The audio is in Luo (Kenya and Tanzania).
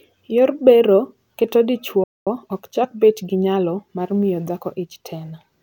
Yor bero keto dichwo ok chak bet gi nyalo mar miyo dhako ich tena.